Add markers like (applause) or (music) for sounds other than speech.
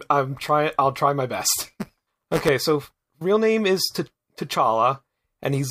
I'm trying. I'll try my best. (laughs) okay, so real name is T- T'Challa, and he's